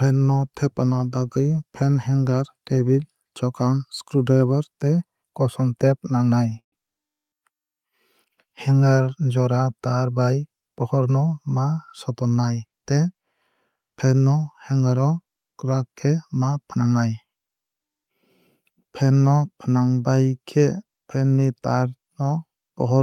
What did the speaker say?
fan no thepana bagwui fan hanger table chokam screw driver tei kosom tape nangnai. Hanger jora tar bai pohor no ma sotannai tei fan no hanger o kwrak khe ma fwnangnai. Fan no fwnangbai khe fan ni tar no pohor